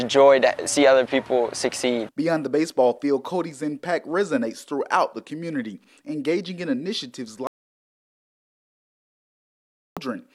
joy to see other people succeed. Beyond the baseball field, Cody's impact resonates throughout the community, engaging in initiatives children